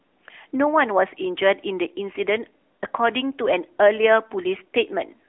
no one was injured in the incident according to an earlier police statement